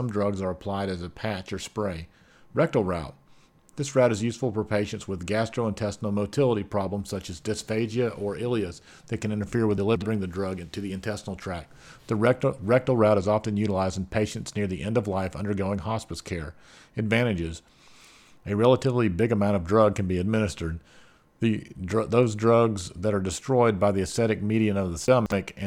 some drugs are applied as a patch or spray. Rectal route. This route is useful for patients with gastrointestinal motility problems such as dysphagia or ileus that can interfere with delivering the drug into the intestinal tract. The rectal, rectal route is often utilized in patients near the end of life undergoing hospice care. Advantages A relatively big amount of drug can be administered. The, dr- those drugs that are destroyed by the acidic medium of the stomach